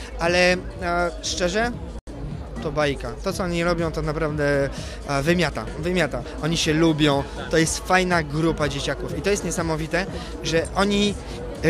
Ale szczerze, to bajka. To, co oni robią, to naprawdę wymiata, wymiata. Oni się lubią, to jest fajna grupa dzieciaków i to jest niesamowite, że oni